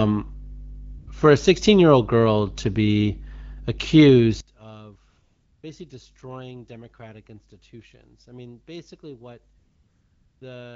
um, for a 16 year old girl to be accused of basically destroying democratic institutions, I mean, basically what the